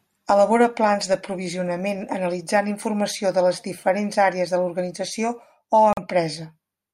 Elabora plans d'aprovisionament, analitzant informació de les diferents àrees de l'organització o empresa.